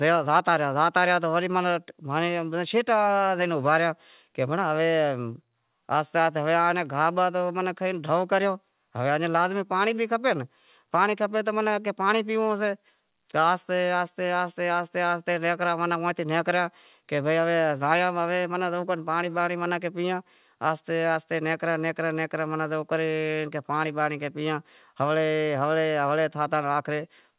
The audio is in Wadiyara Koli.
زاتا رہیا، زاتا رہیا تو آں تو ہنڑے شیٹا زائے واریا کہ بھائی ہنڑاں، آہستے آہستے گاہ باہ کھئی ڈھو کریو ہوے ہے لازمی پانڑی بھی کھپے ناں، پانڑی کھپے ماناں پانڑی پیونڑو سے۔ آہستے آہستے آہستے آہستے آہستے نیکریا بھائی ہے زیووکر پانڑی بانڑی پیواں ہوڑے ہوڑےہوڑے تھاتا آوے